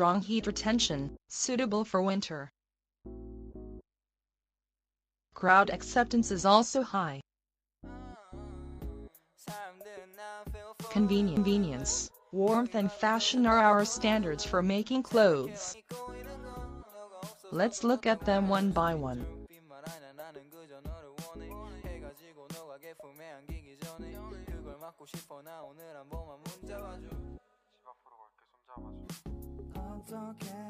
Strong heat retention, suitable for winter. Crowd acceptance is also high. Convenience. Warmth and fashion are our standards for making clothes. Let's look at them one by one.